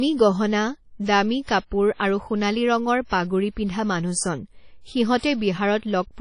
গহনা, দামী কাপোৰ আৰু সোনালী ৰঙৰ পাগুড়ী পিন্ধা মানুহজন সিহঁতে বিহাৰত লগ